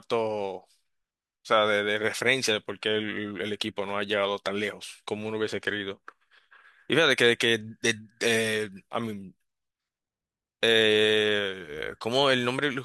O sea, de, de referencia de por qué el, el equipo no ha llegado tan lejos como uno hubiese querido. Y fíjate que, que de, de- I mean, eh, ¿cómo el nombre del